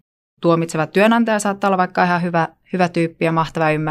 tuomitseva työnantaja saattaa olla vaikka ihan hyvä, hyvä tyyppi ja mahtava ymmärtää,